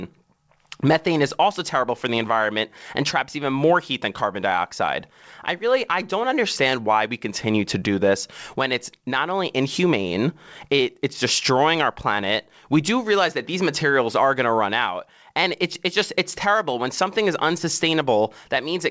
Methane is also terrible for the environment and traps even more heat than carbon dioxide. I really I don't understand why we continue to do this when it's not only inhumane, it, it's destroying our planet. We do realize that these materials are going to run out and it's it's just it's terrible when something is unsustainable that means it